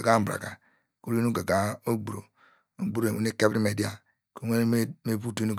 ugaga nbraka ukuru yin nu ugaga ogburo ogburo ewan kevivi me dia ekuru me vutu nu